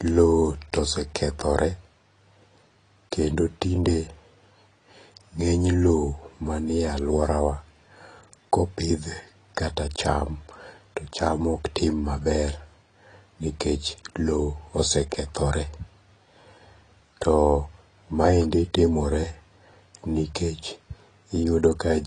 lowo to osekethore, kendo tinde nge'ny lowo manie e aluorawa kopidhe kata cham to cham ok tim maber nikech lowo osekethore. too maendi timore nikech iyudo ka